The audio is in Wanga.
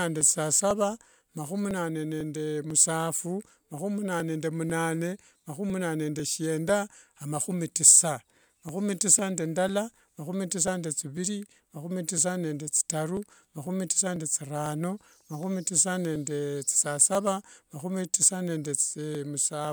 nende thisasasava, makhumi munane nende musaphu, makhumi munane nende tisa, makhumi tisa. Makhumi tisa nende ndala makhumi tisa nende thiviri makhumi tisa nende thitaru makhumi tisa nende thirano makhumi tisa, makhumi tisa nende musasasava, makhumi tisa nende musaphu,